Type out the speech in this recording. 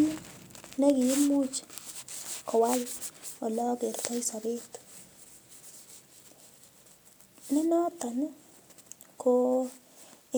nekiimuch kowal ole akertoi sobet ni noton ko